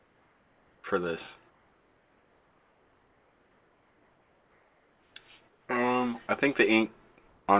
for this um I think the ink on